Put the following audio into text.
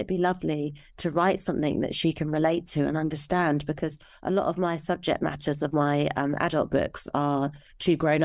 it be lovely to write something that she can relate to and understand? Because a lot of my subject matters of my um, adult books are too grown